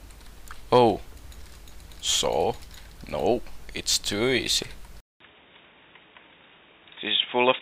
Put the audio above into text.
Oh. So, no, it's too easy. This is full of